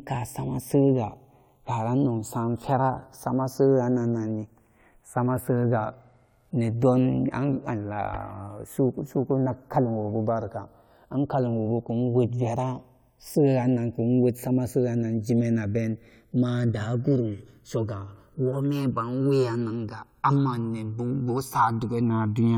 anka sama sega karan nonsam ferag sama se nanni sama sega nedon nan náá sukunag kalum wobu barka an kalumwo bu kun wo'dvera seranga sama seranni jimenaben madagoro mga suga womeba weyannanga amma nengo saduganna duniya